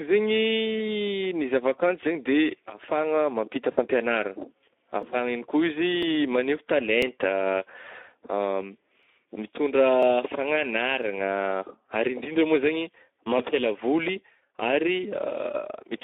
zegny ny zavakanto zegny de afahagna mampita fampiagnarana, afahagna ihany koa izy magneho talenta, mitondra fagnanaragna ary indrindra mo zegny mampiala voly ary